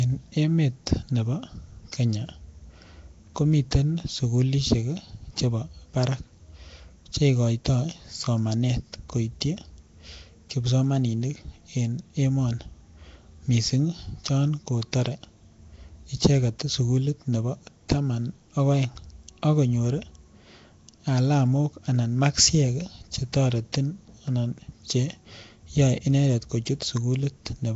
En emet nebo Kenya komiten sukullishek chebo barak chekoitoi somanet koityi kipsomaninik en emoni mising' chon kotore icheket sukulit nebo taman ak oeng ak konyor alamok anan makisiek chetoreti anan cheyoe icheket kochut sukulit nebo